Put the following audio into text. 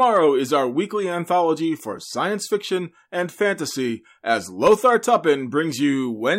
Tomorrow is our weekly anthology for science fiction and fantasy as Lothar Tuppen brings you